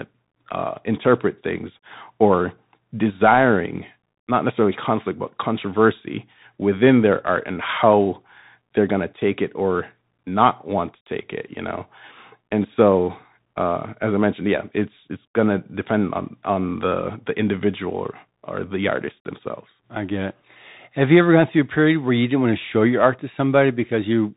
to uh, interpret things, or desiring not necessarily conflict but controversy within their art and how they're going to take it or not want to take it, you know, and so. Uh, as I mentioned, yeah, it's it's gonna depend on on the the individual or, or the artists themselves. I get it. Have you ever gone through a period where you didn't want to show your art to somebody because you